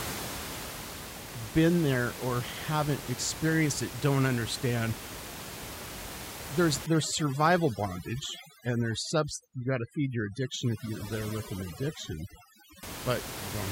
been there or haven't experienced it don't understand there's there's survival bondage and there's subs you got to feed your addiction if you're there with an addiction, but you don't